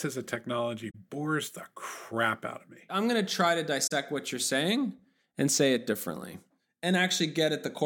as a technology bores the crap out of me. I'm going to try to dissect what you're saying and say it differently and actually get at the core